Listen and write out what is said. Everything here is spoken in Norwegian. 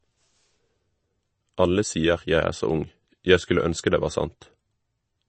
Alle sier jeg er så ung, jeg skulle ønske det var sant.